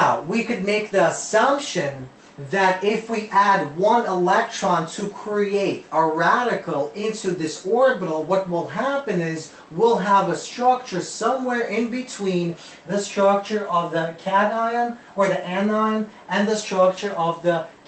Now, we could make the assumption that if we add one electron to create a radical into this orbital, what will happen is we'll have a structure somewhere in between the structure of the cation or the anion and the structure of the